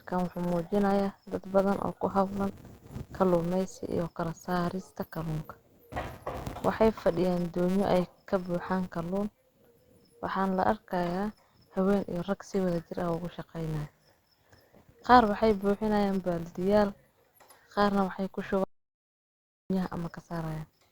wuxuu muujinayaa dad badan oo ku hablan kalluumeysi iyo kala saarista kaluunka. Waxay fadhiyaan doonyo ay ka buuxaan kalluun, waxaan la arkayaa haween iyo rag si wada jir ah ugu shaqaynaya. Qaar waxay buuxinayaan baal diyaar, qaarna waxay ku showayaan duuyan ama kasarayaan.